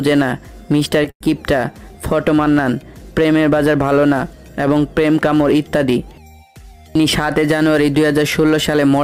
বোঝে না মিস্টার কিপটা ফটো মান্নান প্রেমের বাজার ভালো না এবং প্রেম কামড় ইত্যাদি তিনি সাতে জানুয়ারি দুই সালে